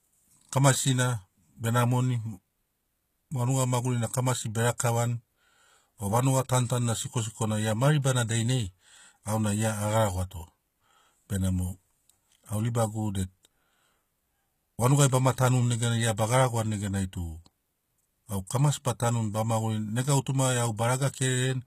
kamasina be namoni vanuga magurina kamasina be rakavani o vanuga tanutanuna sikosikona gia maribana dainai au na gia a garagoato benamo au ribagu det vanuga bama tauni neganai gia ba garagoani neganai tu au kamasi ba tanuni ba magurini nega gutuma au ba raga kerereni